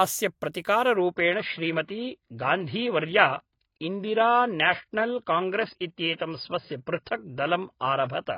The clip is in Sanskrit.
अस्य प्रतिकाररूपेण श्रीमती गान्धीवर्या इन्दिरान्याशनल् काङ्ग्रेस् इत्येतं स्वस्य पृथक् दलम् आरभत